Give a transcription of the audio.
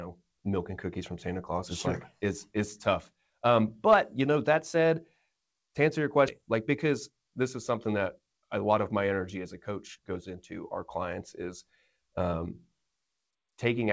know, milk and cookies from Santa Claus. It's sure. like it's it's tough. Um, but you know, that said, to answer your question, today. Like because this is something that a lot of my energy as a coach goes into our clients is um, taking